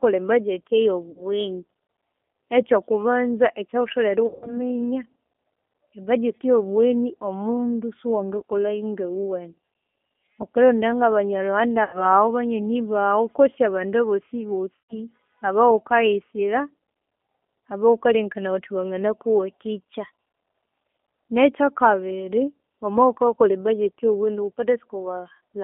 ebudget eyobugheni, ekyokubanza ekyawutholere iwaminya, e budget eyobugheni omundu siwangakolhayu ngawuwene. Wukarondaya ngabanya lhuganda bawu, banyonyi bawu kusi abandu bosibosi abawukayisigha, abawukalengekanaya wuthi banginakuwathikya. Nekyakabiri wama wukayakolha e budget yobugheni wukathatsuka